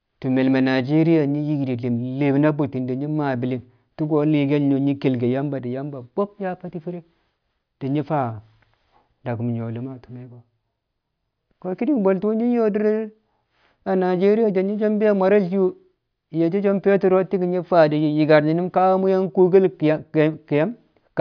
ti̱me̱l me̱ Najeriya nyi̱ yim yim de̱ na bu̱tti̱n di̱ maa bi̱li̱n tu̱ko̱ li̱i̱ke̱l nye̱ nyi̱ ke̱l Yamba di̱ Yamba bob yaa fatti̱ fere di̱ nyi̱ faa daku̱m nyu̱wo̱ li̱ma a ti̱me̱ ko̱. Ko̱ ki̱ni̱ng bwe̱l tu̱u̱ nyi̱ yo̱o̱ dir re̱ a Najeriya bwe̱l mware̱ shiyo nye̱shi̱ so̱ feturo ti̱ng faa di̱ nyɪkar nyi̱nu̱n ka mu̱ yang kuwokel ki- ki- kiyum